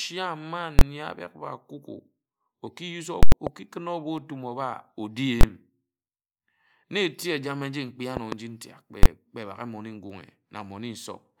ńshi amań ńyi ábe a cocoa oki use a oki kún óbo-etum óba edi nna eti ejame nji ntak kpe kpe bagha mmone ngun̄ghe na mmone nsob